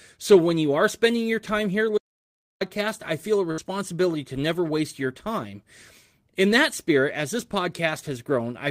So, when you are spending your time here listening podcast, I feel a responsibility to never waste your time. In that spirit, as this podcast has grown, I